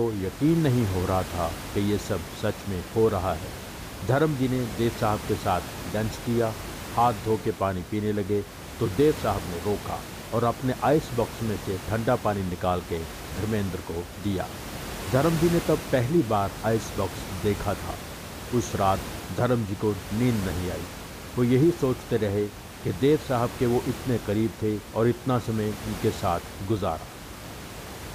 को यकीन नहीं हो रहा था कि ये सब सच में हो रहा है धर्म जी ने देव साहब के साथ लंच किया हाथ धो के पानी पीने लगे तो देव साहब ने रोका और अपने आइस बॉक्स में से ठंडा पानी निकाल के धर्मेंद्र को दिया धर्म जी ने तब पहली बार आइस बॉक्स देखा था उस रात धर्म जी को नींद नहीं आई वो यही सोचते रहे कि देव साहब के वो इतने करीब थे और इतना समय उनके साथ गुजारा